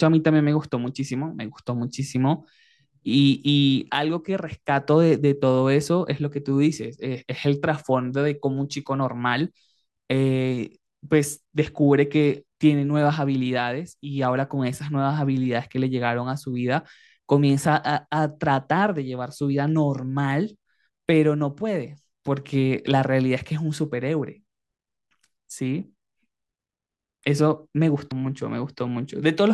a mí también me gustó muchísimo, me gustó muchísimo. Y, y algo que rescato de, de, todo eso es lo que tú dices, es, es el trasfondo de cómo un chico normal eh, pues descubre que tiene nuevas habilidades y ahora con esas nuevas habilidades que le llegaron a su vida, comienza a, a tratar de llevar su vida normal, pero no puede, porque la realidad es que es un superhéroe, ¿sí? Eso me gustó mucho, me gustó mucho. De todos los